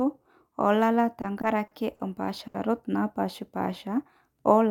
oolala tenkaraki umpaasharot naapaashipasha